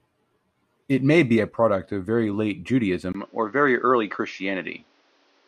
It may be a product of very late Judaism or very early Christianity.